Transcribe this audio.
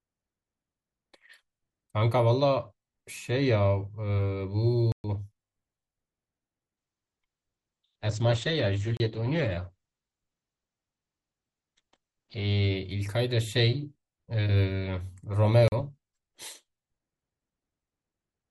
Kanka valla şey ya e, bu Esma şey ya Juliet oynuyor ya. E, İlkay da şey e, Romeo